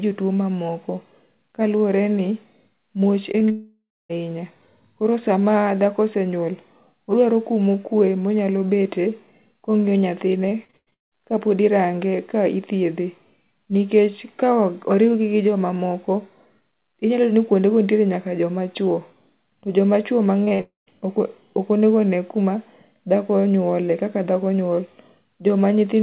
jotuo mamoko kaluwore ni muoch en ahinya. Koro sama dhako osenyuol, odwaro kuma okwe ma onyalo betie kong'iyo nyathine kapod irange kapod ithiedhe. Nikech ka oriwgi gi jomamoko, inyalo yudo ni kuondego nitiere nyaka joma chuo to jomachuo mang'eny ok onego one kuma dhako onyuolie kaka dhako nyuol, joma nyithindo